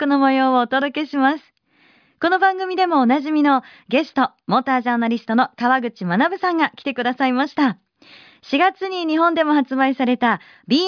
の模様をお届けします。この番組でもおなじみのゲスト、モータージャーナリストの川口学さんが来てくださいました。4月に日本でも発売された